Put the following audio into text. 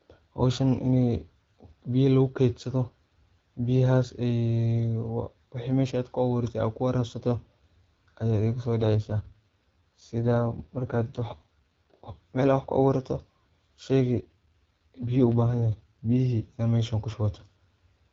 Hoshan in biyo lagu kedsado biyahas meshaad kuaburado ad kuwarabsato aya iguso daceysa, markad wax kuaburi rabto biyo ayu ubahanyahy.